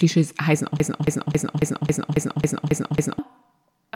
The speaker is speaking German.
Klischees heißen auch